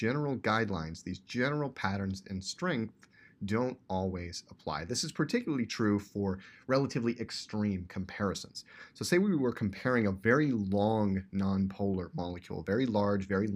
general guidelines, these general patterns and strength don't always apply. This is particularly true for relatively extreme comparisons. So say we were comparing a very long nonpolar molecule, very large, very